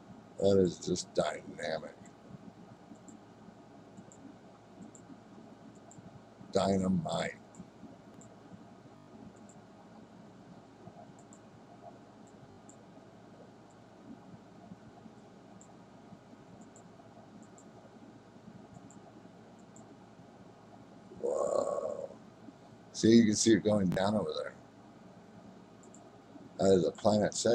That is just dynamic. dynamite. Whoa. See, you can see it going down over there. That is a planet setting